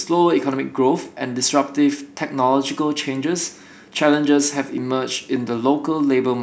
slow economic growth and disruptive technological changes challenges have emerged in the local labour